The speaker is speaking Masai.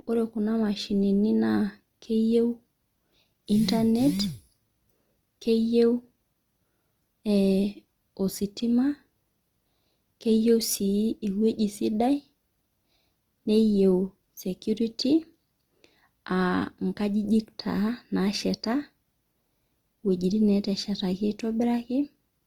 ore kuna mashinini nakeyieu ositima neyieu ewoi sidai neyieu security aa nkajijik nasheta weujitin nashetishoi esidai